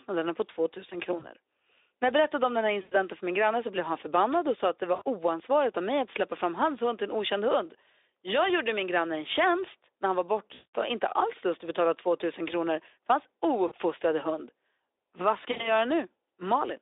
på 2000 kronor. När jag berättade om den här incidenten för min granne så blev han förbannad och sa att det var oansvarigt av mig att släppa fram hans hund till en okänd hund. Jag gjorde min granne en tjänst när han var bortrest och inte alls lust att betala 2000 kronor för hans ouppfostrade hund. Vad ska göra nu? Malin?